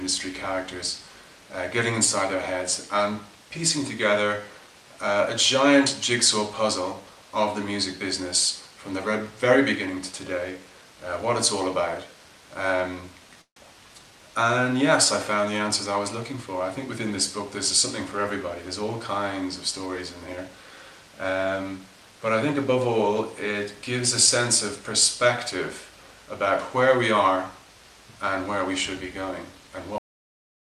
industry characters, uh, getting inside their heads and piecing together uh, a giant jigsaw puzzle of the music business from the very beginning to today, uh, what it's all about. Um, and yes, I found the answers I was looking for. I think within this book there's something for everybody. There's all kinds of stories in here. Um, but I think above all, it gives a sense of perspective about where we are and where we should be going and what